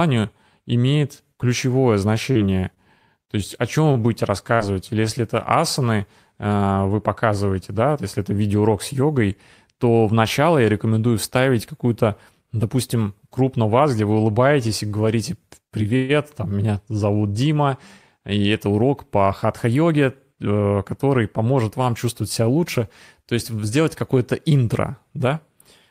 плане имеет ключевое значение. То есть о чем вы будете рассказывать? Или если это асаны э, вы показываете, да, если это видеоурок с йогой, то в начало я рекомендую вставить какую-то допустим, крупно вас, где вы улыбаетесь и говорите «Привет, там, меня зовут Дима, и это урок по хатха-йоге, э, который поможет вам чувствовать себя лучше». То есть сделать какое-то интро, да?